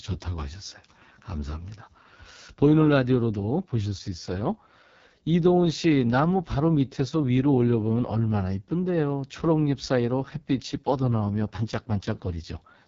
좋다고 하셨어요. 감사합니다. 보이는 라디오로도 보실 수 있어요. 이동훈 씨, 나무 바로 밑에서 위로 올려보면 얼마나 이쁜데요. 초록잎 사이로 햇빛이 뻗어나오며 반짝반짝거리죠.